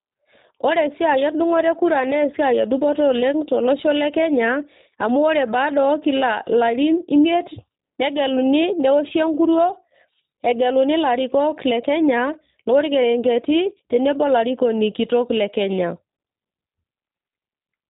ore esiai endung'oto e kura naa esiai e dupoto oleng tolosho le kenya amu ore baada oo kila larin imiet negeluni neoshi enkuruo egeluni ilarikok le kenya lolkerengeti tenebo olarikoni kitok le kenya.